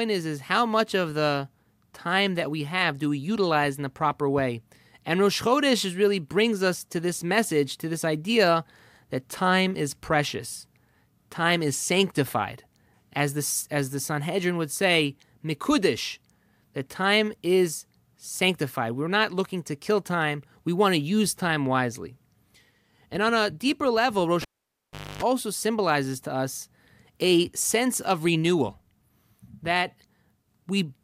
is is how much of the time that we have do we utilize in the proper way? And Rosh Chodesh really brings us to this message, to this idea that time is precious, time is sanctified, as the as the Sanhedrin would say, mikudish, that time is sanctified. We're not looking to kill time; we want to use time wisely. And on a deeper level, Rosh also symbolizes to us a sense of renewal, that we